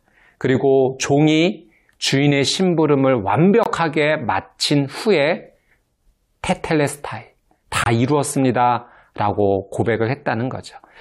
그리고 종이 주인의 심부름을 완벽하게 마친 후에 테텔레스타이, 다 이루었습니다. 라고 고백을 했다는 거죠.